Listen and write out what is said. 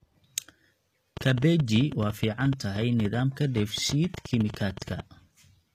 Kabeji waa fiican tahay nidaamka dheef-shiid kiimikaadka.